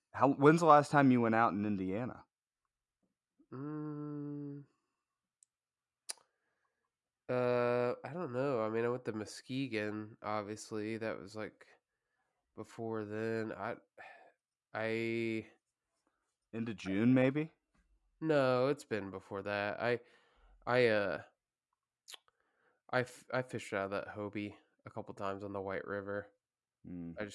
how? When's the last time you went out in Indiana? Mm, uh, I don't know. I mean, I went to Muskegon. Obviously, that was like before then. I, I into June maybe. No, it's been before that. I, I uh, I, f- I fished out of that Hobie a couple times on the White River. Mm. I just